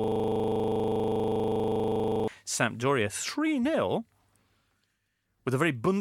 Sampdoria 3 0 with a very